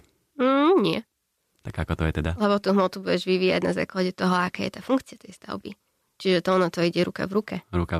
Mm, nie. Tak ako to je teda? Lebo tú hmotu budeš vyvíjať na základe toho, aká je tá funkcia tej stavby. Čiže to ono to ide ruka v ruke. Ruka